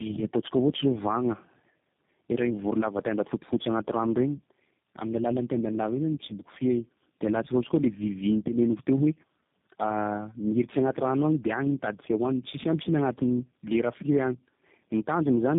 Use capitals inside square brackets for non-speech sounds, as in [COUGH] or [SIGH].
I ataontsika ohatsy zao vagna, iregny voro lava tenda fotifotsy agnaty rano regny, amin'ny alalan'ny tendany lava io zany mitriboky fia i. De alantsika ohatsy koa le vivy noteneniko teo hoe [HESITATION] militsy agnaty rano agny de agny mitady fia hohaniny, tsisy sempotsy i na agnatin'ny lera firy agny. Ny tanjony zany